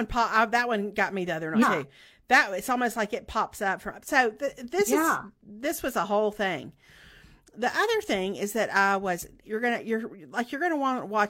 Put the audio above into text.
pop. Uh, that one got me the other night yeah. too. That it's almost like it pops up from. So th- this yeah. is this was a whole thing. The other thing is that I was you're gonna you're like you're gonna want to watch